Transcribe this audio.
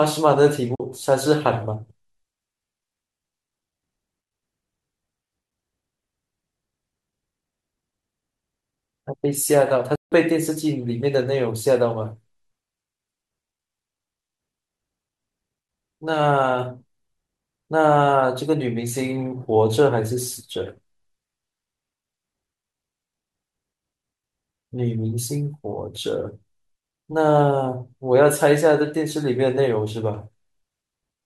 是吗？她的题目她是喊吗？她被吓到，她被电视剧里面的内容吓到吗？那那这个女明星活着还是死着？女明星活着，那我要猜一下这电视里面的内容是吧？